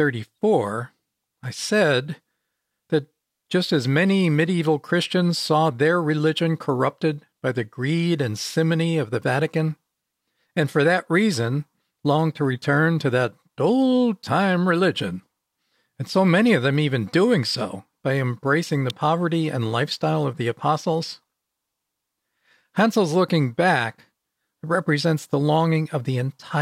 34, I said that just as many medieval Christians saw their religion corrupted by the greed and simony of the Vatican, and for that reason longed to return to that old time religion, and so many of them even doing so by embracing the poverty and lifestyle of the apostles. Hansel's looking back represents the longing of the entire